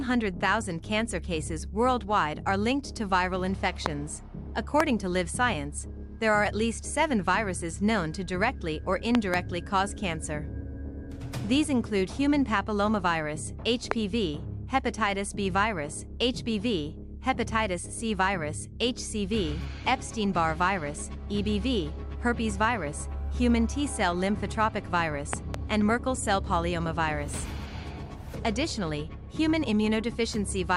100,000 cancer cases worldwide are linked to viral infections. According to Live Science, there are at least seven viruses known to directly or indirectly cause cancer. These include human papillomavirus, HPV, hepatitis B virus, HBV, hepatitis C virus, HCV, Epstein-Barr virus, EBV, herpes virus, human T-cell lymphotropic virus, and Merkel cell polyomavirus. Additionally, human immunodeficiency